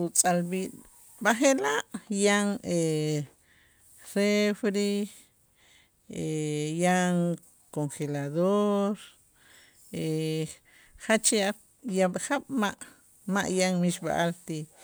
utz'alb'i b'aje'laj yan refri yan conjelador jach yaab' yaab' jaab' ma' yan mixb'a'al ti